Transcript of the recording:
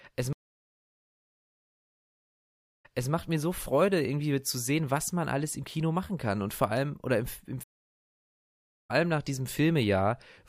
es macht mir so Freude, irgendwie zu sehen, was man alles im Kino machen kann und vor allem, oder im, im allem nach diesem Filmejahr,